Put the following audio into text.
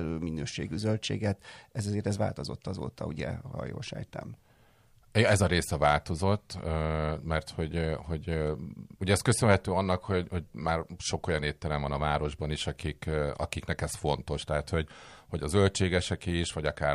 minőségű zöldséget. Ez azért ez változott azóta, ugye, ha jól sejtem. Ez a része változott, mert hogy, hogy ugye ez köszönhető annak, hogy, hogy már sok olyan étterem van a városban is, akik, akiknek ez fontos. Tehát, hogy hogy a zöldségesek is, vagy akár